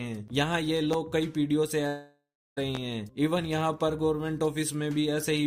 हैं यहाँ ये लोग कई पीढ़ियों से रहे हैं इवन यहाँ पर गवर्नमेंट ऑफिस में भी ऐसे ही